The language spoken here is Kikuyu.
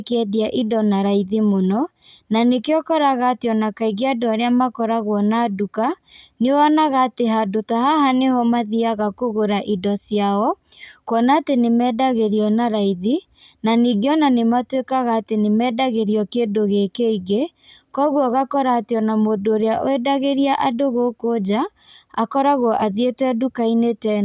ĩkĩendia indo na raithi mũno, na nĩkĩo ũkoraga atĩ na kaingĩ andũ arĩa makoragwo na nduka, nĩ wonaga atĩ handũ ta haha nĩho mathiaga kũgũra indo ciao, kuona atĩ nĩ mendagĩrio na raithi, na ningĩ ona nĩ matuĩkaga atĩ nĩ mendagĩrio kĩndũ gĩkĩingĩ, koguo ũgakora atĩ ona mũndũ ũrĩa endagĩria andũ gũkũ nja, akoragwo athiĩte nduka-inĩ teno,